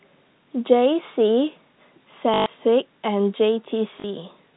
J C and J T C